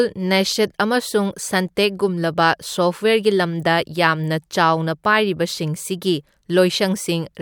ꯅꯦꯁꯠ ꯑꯃꯁꯨꯡ ꯁꯟꯇꯦꯛꯒꯨꯝꯂꯕ ꯁꯣꯐꯋꯦꯔꯒꯤ ꯂꯝꯗ ꯌꯥꯝꯅ ꯆꯥꯎꯅ ꯄꯥꯏꯔꯤꯕꯁꯤꯡꯁꯤꯒꯤ ꯂꯣꯏꯁꯪꯁꯤꯡ